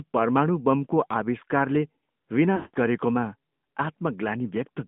परमाणु बमको आविष्कारले विनाश गरेकोमा आत्मग्लानी व्यक्त